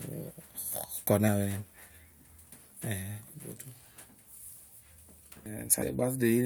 khukonee awenao sasa birthday